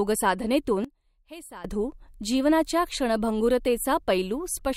योगसाधनेतून हे साधू जीवनाच्या क्षणभंगुरतेचा पैलू स्पष्ट